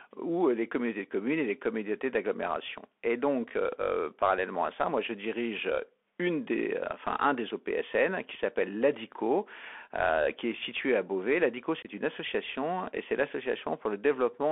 ou euh, les communautés de communes et les communautés d'agglomération. Et donc, euh, euh, parallèlement à ça, moi, je dirige une des, euh, enfin, un des OPSN qui s'appelle l'ADICO, euh, qui est situé à Beauvais. L'ADICO, c'est une association et c'est l'association pour le développement